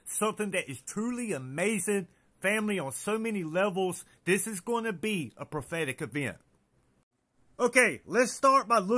something that is truly amazing, family, on so many levels. This is going to be a prophetic event. Okay, let's start by looking